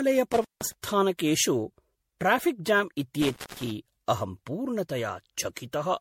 हिमालयपर्वतस्थानकेषु traffic jam इत्येतैः अहं पूर्णतया चकितः